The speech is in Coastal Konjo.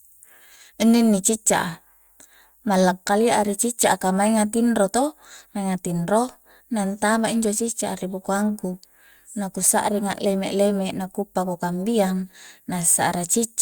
inni-inni cicca a malla kaia a ri cicca a ka maing a tinro to mainga tinro na antama injo cicca a ri bokoang ku na ku sa'ring a'leme-leme na ku uppa ku kambiang na sa'ra cicca